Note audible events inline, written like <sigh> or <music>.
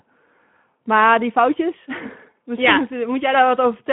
Maar die foutjes, <laughs> misschien moet jij daar wat over vertellen.